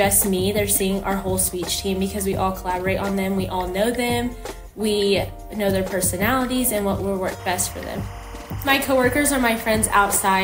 just me, they're seeing our whole speech team because we all collaborate on them, we all know them, we know their personalities, and what will work best for them. My coworkers are my friends outside